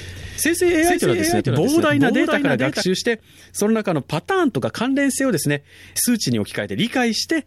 生成 AI というのはですね膨大なデータから学習してその中のパターンとか関連性をですね数値に置き換えて理解して